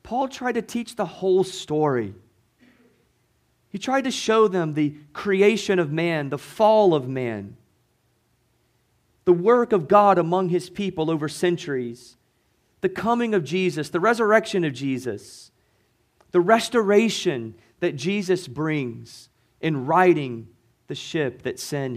Paul tried to teach the whole story. He tried to show them the creation of man, the fall of man, the work of God among his people over centuries, the coming of Jesus, the resurrection of Jesus, the restoration that Jesus brings in righting the ship that sin